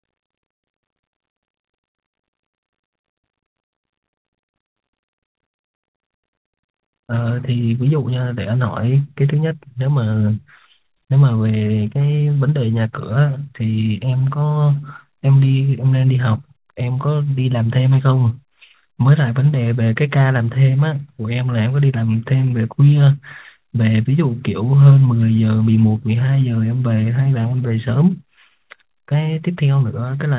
Ờ, thì ví dụ nha để anh hỏi cái thứ nhất nếu mà nếu mà về cái vấn đề nhà cửa á, thì em có em đi em nên đi học em có đi làm thêm hay không mới lại vấn đề về cái ca làm thêm á của em là em có đi làm thêm về khuya về ví dụ kiểu hơn 10 giờ 11 hai giờ em về hay là em về sớm cái tiếp theo nữa cái là